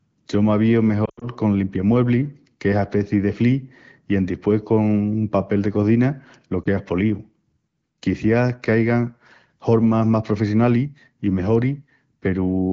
Yo m'avíu mejol col limpiamueblis qu'es aspeci de fli i pos con un papel de cozina lo queas políu. Quiciás qu'aigan hormas más professionalis i mejoris peru